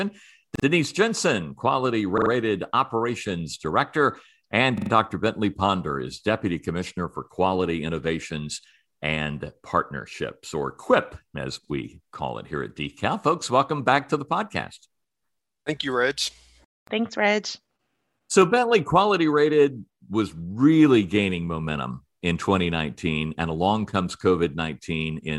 Denise Jensen, Quality Rated Operations Director and Dr. Bentley Ponder is Deputy Commissioner for Quality Innovations and Partnerships, or QIP, as we call it here at DECAL. Folks, welcome back to the podcast. Thank you, Reg. Thanks, Reg. So, Bentley Quality Rated was really gaining momentum in 2019, and along comes COVID 19 in